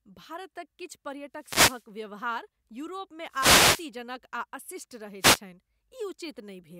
भारतक किछु पर्यटकसभक व्यवहार यूरोपमे आपत्तिजनक आ अशिष्ट रहैत छनि। ई उचित नहि भेल।